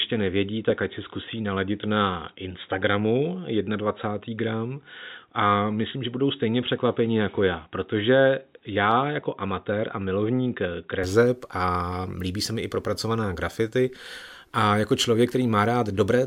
ještě nevědí, tak ať si zkusí naladit na Instagramu 21. gram a myslím, že budou stejně překvapeni jako já, protože já jako amatér a milovník krezeb a líbí se mi i propracovaná grafity a jako člověk, který má rád dobré